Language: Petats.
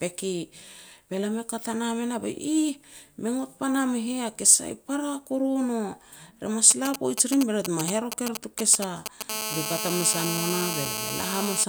peke, be lam e kat a nam e nah be, "Iih!, me ngot panam e heh a kesa para koru no, re mas la poij i rim be ri tem herok er tu kesu." Be kat hamas a no nah, be lam e la hamas